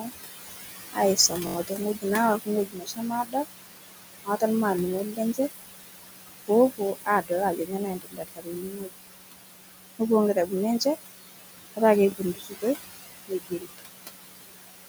aisoma teng'oj nawaki ng'oji meshomo aadol nawata lmaalimoni lenche, poopo aadol ajo nyo naendelearita teine ng'oji, nepo okitabuni enche petaa keipudusutoi negerito.